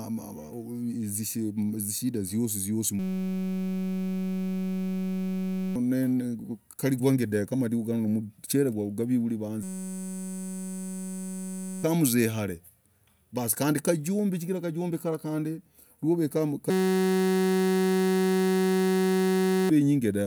m nazishindaa zoosii zoosii kali deka nanooo m kwavivuli uvikamm vauzaa mbe hel basii kalii mijumb uvikamm viale noo vikamamm kajumb inyingii dahv